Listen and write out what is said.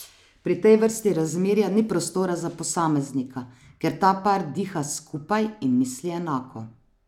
Pri tej vrsti razmerja ni prostora za posameznika, ker ta par diha skupaj in misli enako.